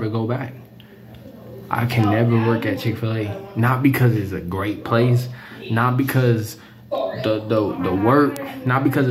go back. I can never work at Chick-fil-A. Not because it's a great place, not because the, the the work, not because of